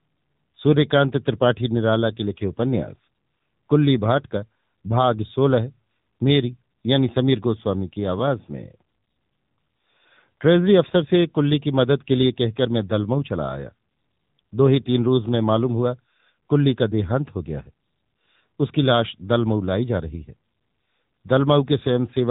सूर्यकांत त्रिपाठी निराला के लिखे उपन्यास कुल्ली भाट का भाग सोलह मेरी यानी समीर गोस्वामी की आवाज में ट्रेजरी अफसर से कुल्ली की मदद के लिए कहकर मैं दलमऊ चला आया दो ही तीन रोज में मालूम हुआ कुल्ली का देहांत हो गया है उसकी लाश दलमऊ लाई जा रही है दलमऊ के स्वयंसेवक